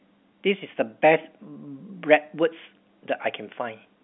this is the best Bratwurst that I can find